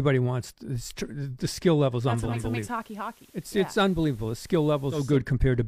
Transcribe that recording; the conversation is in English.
Everybody wants the, skill levels is unbelievable. What makes hockey hockey. It's yeah. it's unbelievable. The skill level is so good compared to